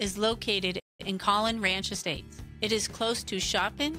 is located in Caughlin Ranch Estates. It is close to shopping,